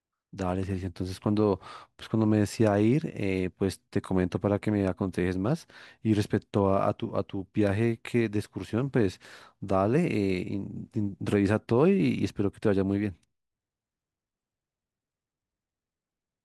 Dale, Sergio. Entonces, cuando, pues, cuando me decía ir, eh, pues te comento para que me aconsejes más. Y respecto a, a tu, a tu viaje que, de excursión, pues dale, eh, in- in- revisa todo y y espero que te vaya muy bien.